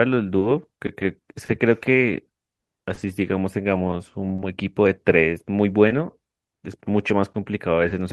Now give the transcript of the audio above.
los dúo, que, que, se creo que así digamos tengamos un equipo de tres muy bueno, es mucho más complicado a veces, no sé